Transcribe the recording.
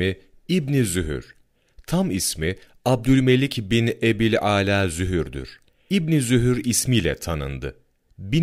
İbni Zühür. Tam ismi Abdülmelik bin Ebil Ala Zühür'dür. İbni Zühür ismiyle tanındı.